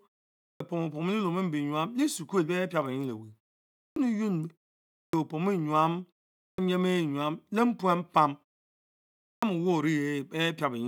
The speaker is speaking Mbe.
bepom opomu le-lelom steembe enyom le-esukul beh pia benyin teweh, Oyveniyuen enytaman ayem yem eir enyam le mpuио tpap, tраm owen ahh wer one beh pia benyin